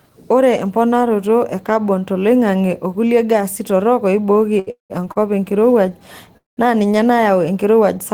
Ore emponaroto e kabon toloingange o klie gaasi torok oibooki enkop enkirowuaj naa ninye nayawua enkirowuaj